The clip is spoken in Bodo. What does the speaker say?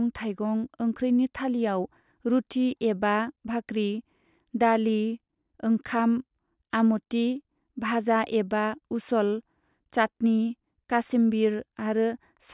थाइगं ओंख्रैनि थालियाव रुथि एबा भाकरी, दालि, ओंखाम, आमती, भाजा एबा उसल, चाटनी, काशिमबीर आरो